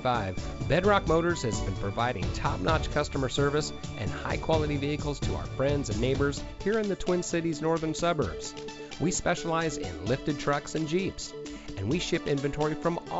Bedrock Motors has been providing top notch customer service and high quality vehicles to our friends and neighbors here in the Twin Cities northern suburbs. We specialize in lifted trucks and Jeeps, and we ship inventory from